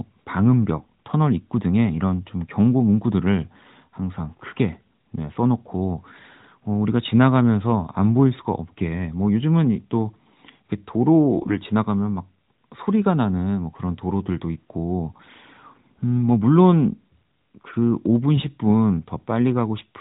방음벽, 터널 입구 등의 이런 좀 경고 문구들을 항상 크게 네, 써놓고 어, 우리가 지나가면서 안 보일 수가 없게 뭐 요즘은 또 도로를 지나가면 막 소리가 나는 뭐 그런 도로들도 있고 음, 뭐 물론 그 5분 10분 더 빨리 가고 싶은